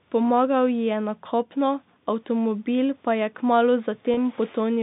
Pomagal ji je na kopno, avtomobil pa je kmalu zatem potonil